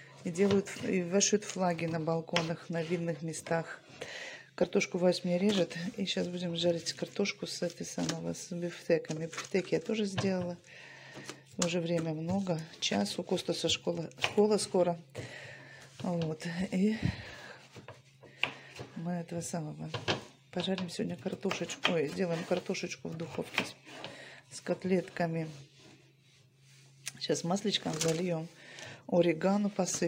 И делают, и вешают флаги на балконах, на видных местах. Картошку Вась мне режет. И сейчас будем жарить картошку с этой самого, с бифтеками. Бифтеки я тоже сделала. Уже время много. Час. У Костаса школа, школа скоро. Вот. И мы этого самого Пожарим сегодня картошечку. Ой, сделаем картошечку в духовке с, с котлетками. Сейчас масличком зальем. Орегано посыпем.